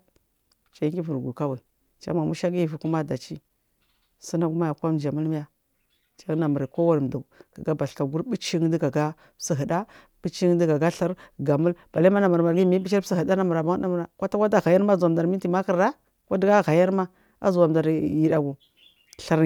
janyu burgu kawai mamushagiyilvukuma daci sunagum akwa jamulya jan namur kuwani duuh naga basikaga bucindiga su hida bucin dga ga thir ga mul bale ma namur margi min buci su hoda anamubandimra hayirma azuwa daminti makurra kuduga hayirma azuwa dar idagu thir